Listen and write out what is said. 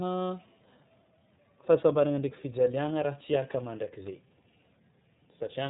fahasambaragna ndraiky fijaliagna raha tsy hiaraka miaraka mandrakizay satria